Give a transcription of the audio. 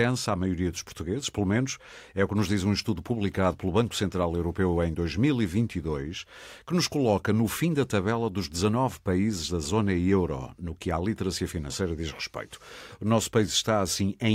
à maioria dos portugueses, pelo menos é o que nos diz um estudo publicado pelo Banco Central Europeu em 2022, que nos coloca no fim da tabela dos 19 países da zona euro no que à literacia financeira diz respeito. O nosso país está assim em